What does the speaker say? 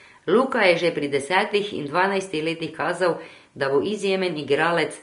Luka je že pri desetih in dvanajstih letih kazal, da bo izjemen igralec,